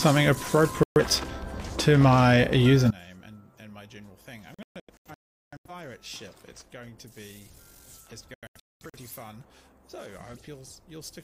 something appropriate to my username and, and my general thing. I'm going to try and build a pirate ship. It's going to be is going to be pretty fun. So I hope you'll you'll stick